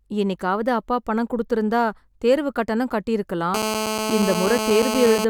இன்னிக்காவது அப்பா பணம் கொடுத்துருந்தா தேர்வு கட்டணம் கட்டிருக்கலாம், இந்த முறை தேர்வு எழுத